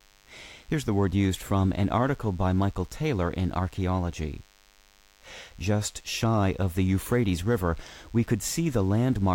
Here's the word used from an article by Michael Taylor in Archaeology. Just shy of the Euphrates River, we could see the landmark